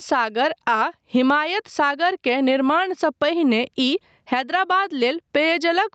सागर आ हिमायत सागर के निर्माणसँ पहिने ई हैदराबाद लेल पेयजलक